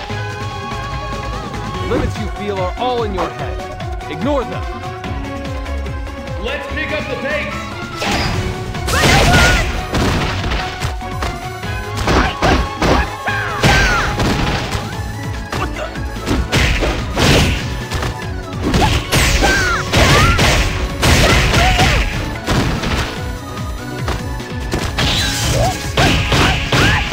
feel are all in your head. Ignore them. Let's pick up the pace.